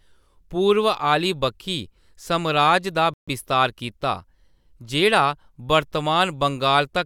पूरव आह्‌ली बक्खी समराज दा बस्तार कीता, जेह्‌‌ड़ा वर्तमान बंगाल